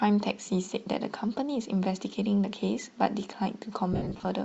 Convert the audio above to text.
Prime Taxi said that the company is investigating the case but declined to comment further